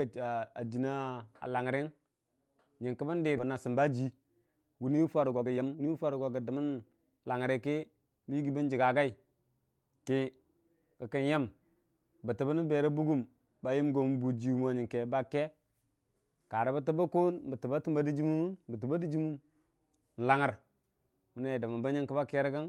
jina lagərəyən nyənki bən di bəmən a simba jii wuniluu farə go gəyəm wuniluu farə go gə dəmən lagərəkə bən yigi bən jəgga gai kə kəkən yəm bəttəbə berabugən ba yəm go mən buu jiwu mong uyənkə ba ke karə bəttəbə ku bəttəba təmba dɨjjiminəm ngalagər məni a dəmmən nyənkə ba kegərən